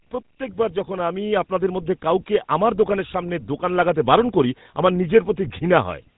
প্রত্যেকবার যখন আমি আপনাদের মধ্যে কাউকে আমার দোকানের সামনে দোকান লাগাতে বারণ করি, আমার নিজের প্রতি ঘৃণা হয়!